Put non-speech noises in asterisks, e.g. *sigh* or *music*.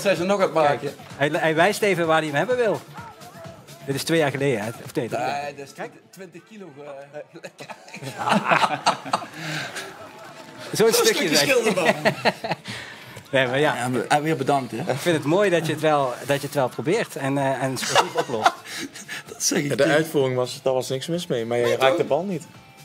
zijn ze nog het maken. Hij, wijst even waar hij hem hebben wil. Dit is twee jaar geleden, hè? Of nee, nee dat is 20 kilo. Uh, *laughs* Zo'n stukje, stukje Nee, maar ja. En, ah, weer bedankt. Hè? Ik vind het mooi dat je het wel, dat je het wel probeert en, uh, en sportief oplost. *laughs* dat zeg De uitvoering was, daar was niks mis mee, maar je raakt de bal niet.